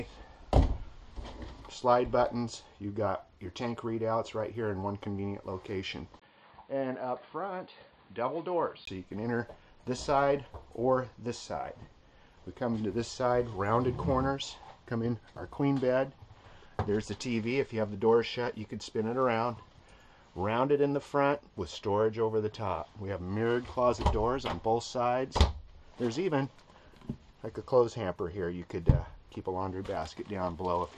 slide buttons, you got your tank readouts right here in one convenient location. And up front, double doors, so you can enter this side or this side. We come to this side, rounded corners, come in our queen bed. There's the TV. If you have the door shut, you could spin it around. Rounded in the front with storage over the top. We have mirrored closet doors on both sides. There's even like a clothes hamper here. You could uh, keep a laundry basket down below if